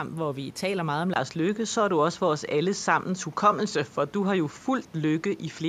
hvor vi taler meget om Lars Lykke, så er du også vores alle sammens hukommelse, for du har jo fulgt Lykke i flere